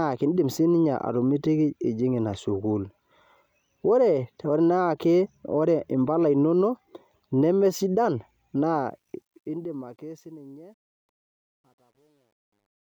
naa ekimitiki iijing iina sukuul. Oore tenaake impala inonok neme sidan naa iidim aake sininye atapang'o iina